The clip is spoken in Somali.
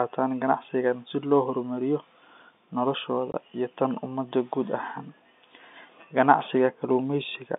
ganacsigan si loo horumariyo noloshooda iyo tan ummadda guud ahaan. Ganacsiga kalluumeysiga